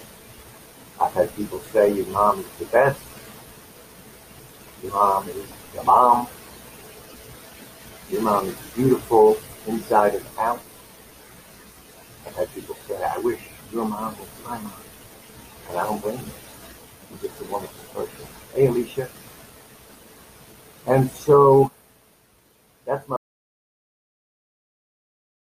I've had people say your mom is the best. Your mom is your mom. Your mom is beautiful inside and out. I've had people say, I wish your mom was my mom. And I don't blame them. You're just a wonderful person. Hey, Alicia. And so that's my